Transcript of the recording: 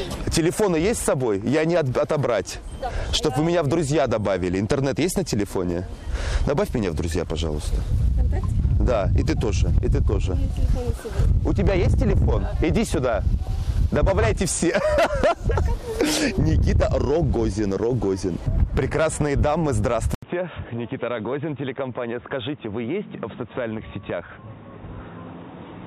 Телефоны есть с собой? Я не отобрать. чтобы вы меня в друзья добавили. Интернет есть на телефоне? Добавь меня в друзья, пожалуйста. Вконтакте? Да, и ты тоже, и ты тоже. У тебя есть телефон? Иди сюда. Добавляйте все. Никита Рогозин, Рогозин. Прекрасные дамы, здравствуйте. Никита Рогозин, телекомпания. Скажите, вы есть в социальных сетях?